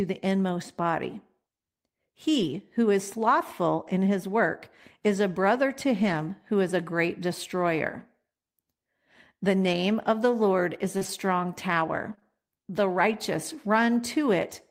the inmost body. He who is slothful in his work is a brother to him who is a great destroyer. The name of the Lord is a strong tower. The righteous run to it